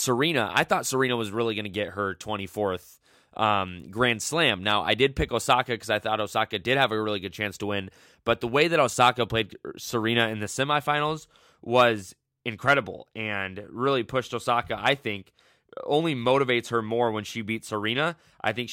Serena, I thought Serena was really going to get her 24th um, Grand Slam. Now, I did pick Osaka because I thought Osaka did have a really good chance to win, but the way that Osaka played uh, Serena in the semifinals was incredible and really pushed Osaka, I think, only motivates her more when she beats Serena. I think